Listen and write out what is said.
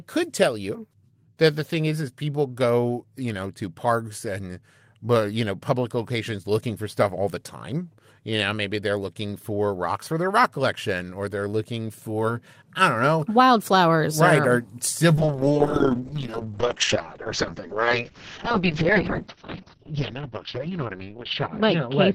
could tell you that the thing is is people go you know to parks and but you know public locations looking for stuff all the time you know maybe they're looking for rocks for their rock collection or they're looking for i don't know wildflowers right or, or civil war you know buckshot or something right that would be very hard to find yeah not buckshot you know what i mean what shot like you know,